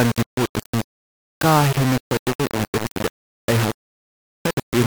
ꯄꯣꯠ ꯑꯁꯤ ꯀꯥ ꯍꯦꯟꯅ ꯐꯖꯕ ꯑꯣꯏꯗꯕꯁꯤꯗ ꯑꯩꯍꯥꯛ ꯈꯔ